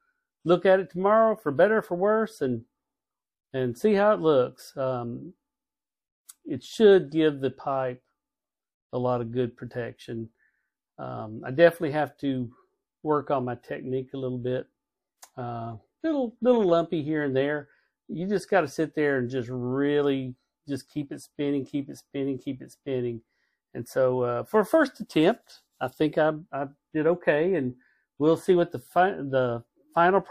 look at it tomorrow for better for worse, and and see how it looks. Um, it should give the pipe a lot of good protection. Um, I definitely have to work on my technique a little bit. Uh, little little lumpy here and there. You just got to sit there and just really just keep it spinning, keep it spinning, keep it spinning. And so uh, for a first attempt, I think I, I did okay, and we'll see what the fi the final